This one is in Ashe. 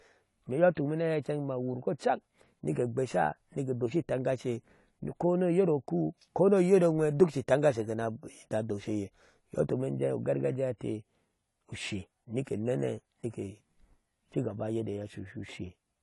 ime eti iyɔɔ ituk ime ni ehei inced ma wur kocak ni ke ekpesha nike edosha itengashe kena adosha e iye, iyɔɔ ituk imee in jee ugargajiya einte ushee nike enene nike cigaba uyedeye sha sho shu ushee